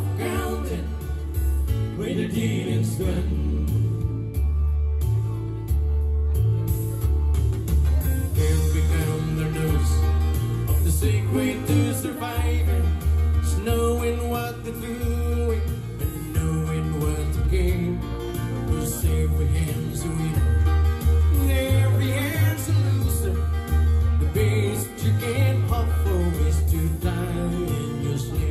counting when your dealing's done. Here we come, the news of the secret to surviving, it's knowing what to do.